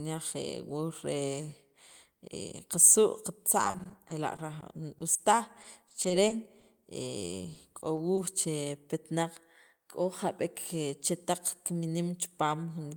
nik'yaj wuuj re qasu' li qatza'm ela' us taj cheren k'o wuuj che petnaq, k'o jab'ek chetaq kiminim chipaam